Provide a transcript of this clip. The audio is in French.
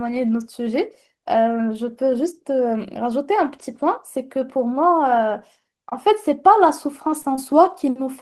éloigner de notre sujet, euh, je peux juste euh, rajouter un petit point, c'est que pour moi, euh, en fait, c'est pas la souffrance en soi qui nous fait